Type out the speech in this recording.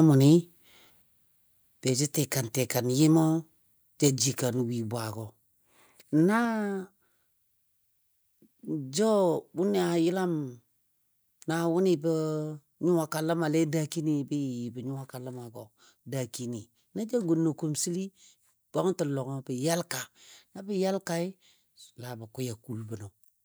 mʊnɨ, be jə tikan tikan yɨmo ja jikan wi bwaagɔ. Na jə wʊnɨ a yəlam na wʊni bə nyuwaka ləmale dakini bə yɨ yɨ bə nyuwaka ləmagɔ dakini. Na ja gun nə kumsili, bwangtən lɔngɔ bə yalka. Na bə yalkai la bə kwiya kuul bənɔ